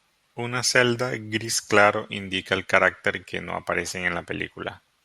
Una celda gris claro indica el carácter que no aparecen en la película.